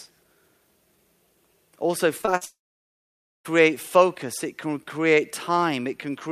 Also, fasting create focus, it can create time, it can